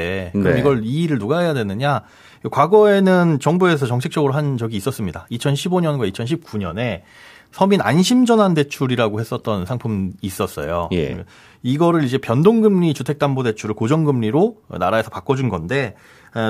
그럼 네. 이걸 이 일을 누가 해야 되느냐? 과거에는 정부에서 정책적으로 한 적이 있었습니다. 2015년과 2019년에 서민 안심전환 대출이라고 했었던 상품 있었어요. 예. 이거를 이제 변동금리 주택담보대출을 고정금리로 나라에서 바꿔준 건데